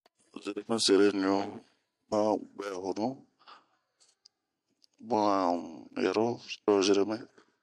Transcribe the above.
Zeremi serɲu ma buɛhonu, bunh a un yaro tero zeremɛ.